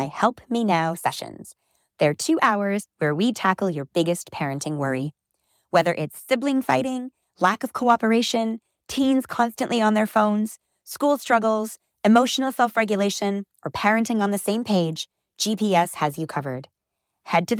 Help Me Now sessions. They're two hours where we tackle your biggest parenting worry. Whether it's sibling fighting, lack of cooperation, teens constantly on their phones, school struggles, emotional self regulation, or parenting on the same page, GPS has you covered. Head to the